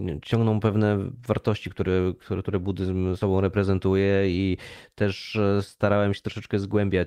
ciągną pewne wartości, które, które, które buddyzm sobą reprezentuje i też e, starałem się troszeczkę zgłębiać